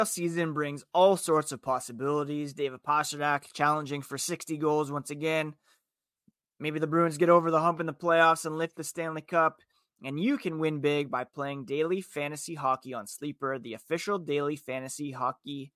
season brings all sorts of possibilities. David Pastrnak challenging for 60 goals once again. Maybe the Bruins get over the hump in the playoffs and lift the Stanley Cup. And you can win big by playing daily fantasy hockey on Sleeper, the official daily fantasy hockey